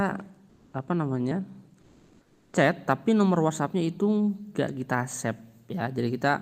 apa namanya chat tapi nomor WhatsAppnya itu nggak kita save ya. Jadi kita